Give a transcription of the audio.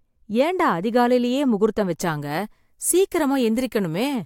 ஏண்டா அதிகாலைலயே முகூர்த்தம் வெச்சாங்க... சீக்கிரமா எந்திருக்கணுமே.